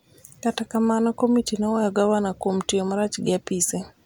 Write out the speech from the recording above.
Kata kamano, komiti noweyo gavanano kuom tiyo marach gi apise .